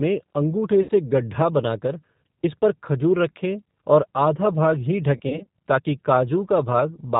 में अंगूठे से गड्ढा बना कर इस पर खजूर रखें और आधा भाग ही ढकें ताकि काजू का भाग